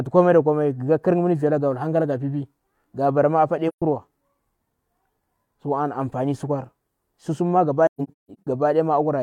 ngati komai da komai ai ngu ka nkirnga mdu nuilla nga hankala nga a pipi nga bara ma apa dai kuru a to an amfani sikwar susuma gaba daya akwa